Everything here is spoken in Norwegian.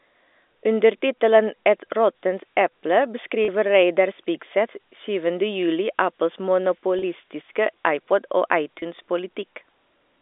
Under tittelen «Et råttent eple» beskriver Reidar Spigseth 7. juli Apples monopolistiske iPod- og iTunes-politikk.